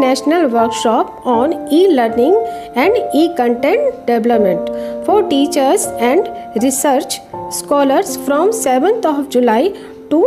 national workshop on e learning and e content development for teachers and research scholars from 7th of July to